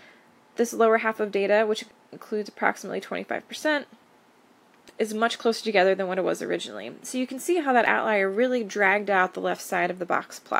This lower half of data, which includes approximately 25%, is much closer together than what it was originally. So you can see how that outlier really dragged out the left side of the box plot.